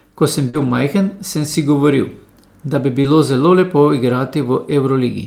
Ko sem bil majhen, sem si govoril, da bi bilo zelo lepo igrati v evroligi.